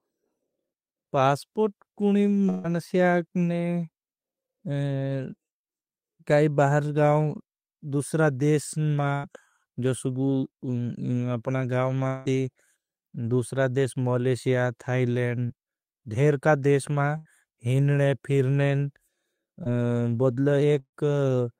पास्पोट कुणी मानस्याक ने काई बाहर गाउं, दूसरा देश मां। जो शुगू अपना गाउं माती, दूसरा देश मौलेशिया, थाईलेंड, धेर का देश मां। हिनने, फिरनें, बदल एक